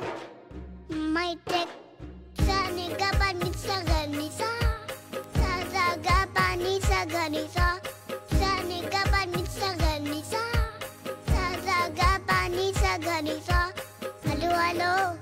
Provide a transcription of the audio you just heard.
my tech. Sa ni ga pa ni sa ga ni sa, sa sa ga pa ni sa ga ni sa, sa ni ga pa ni sa ga ni sa, sa sa ga pa ni sa ga ni sa, hello hello,